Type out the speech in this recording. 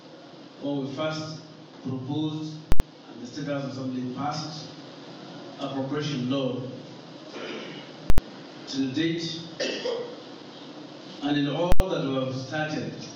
when we first proposed the State House Assembly passed appropriation law to the date and in all that we have started